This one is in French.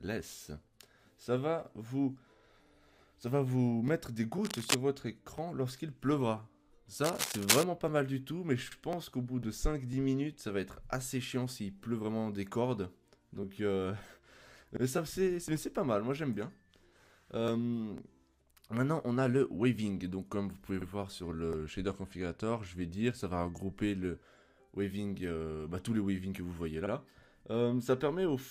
ça va vous ça va vous mettre des gouttes sur votre écran lorsqu'il pleuvra. Ça, c'est vraiment pas mal du tout, mais je pense qu'au bout de 5-10 minutes, ça va être assez chiant s'il pleut vraiment des cordes. Donc, euh, mais ça, c'est pas mal, moi j'aime bien. Euh, maintenant, on a le waving. Donc, comme vous pouvez voir sur le shader configurator, je vais dire, ça va regrouper le waving, euh, bah, tous les waving que vous voyez là. ça permet aux